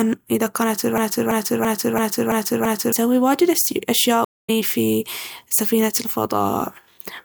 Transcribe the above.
كان- اذا كانت الرحلة اسوي واجد أشياء وأني في سفينة الفضاء.